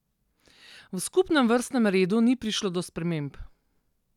V skupnem vrstnem redu ni prišlo do sprememb.